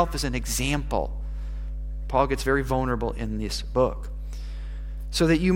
as an example. Paul gets very vulnerable in this book. So that you